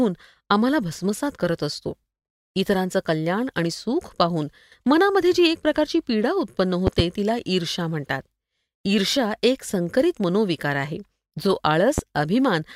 आम्हाला भस्मसात करत असतो इतरांचं कल्याण आणि सुख पाहून मनामध्ये जी एक प्रकारची पीडा उत्पन्न होते तिला ईर्षा म्हणतात ईर्षा एक संकरित मनोविकार आहे जो आळस अभिमान